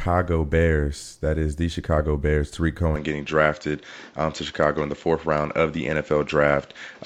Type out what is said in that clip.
Chicago Bears. That is the Chicago Bears. Tarik Cohen getting drafted um, to Chicago in the fourth round of the NFL draft.